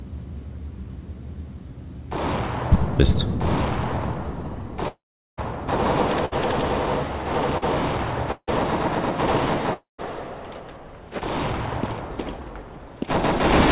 bist.